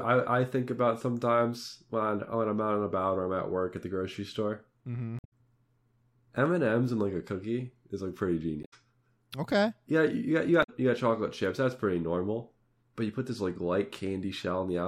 I, I, think about sometimes when I'm, when I'm out and about or I'm at work at the grocery store. Mm-hmm. M and M's and like a cookie is like pretty genius. Okay. Yeah, you got you got you got chocolate chips. That's pretty normal. But you put this like light candy shell on the